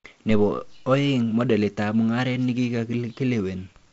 Nebo aeng, modelitab mugaret nekakilewen